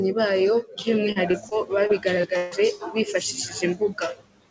bayo byumwihariko babigaragaje bifashishije imbuga.